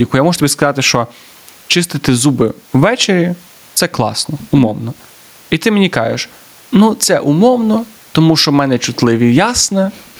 я можу тобі сказати, що чистити зуби ввечері це класно, умовно. І ти мені кажеш, ну це умовно, тому що в мене чутливі ясне.